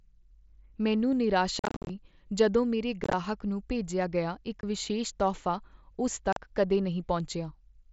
ਮੈਨੂੰ ਨਿਰਾਸ਼ਾ ਹੋਈ ਜਦੋਂ ਮੇਰੇ ਗ੍ਰਾਹਕ ਨੂੰ ਭੇਜਿਆ ਗਿਆ ਇੱਕ ਵਿਸ਼ੇਸ਼ ਤੋਹਫ਼ਾ ਉਸ ਤੱਕ ਕਦੇ ਨਹੀਂ ਪਹੁੰਚਿਆ।